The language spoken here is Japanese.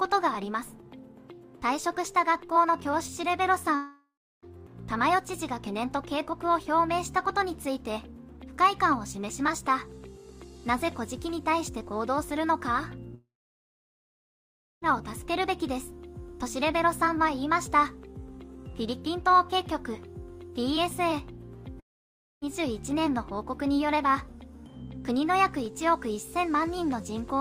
ことがあります。退職した学校の教師シレベロさ玉代知事が懸念と警告を表明したことについて、不快感を示しました。なぜ小じに対して行動するのからを助けるべきです。とシレベロさんは言いました。フィリピン島計局 PSA 2021年の報告によれば、国の約1億1000万人の人口